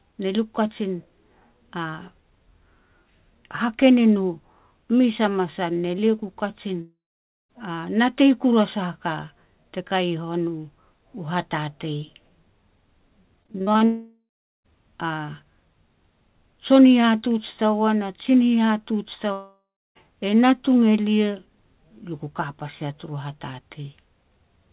Ne lia ku kajin hakenin u mes a masal, ne lia ku kajin natei kuru a sah a ka te kai i hon u hatatei. Noa jon hihatuj tagoan na jin hihtuj tagoan e natung elia, lia ku ka pas ia turu hatatei.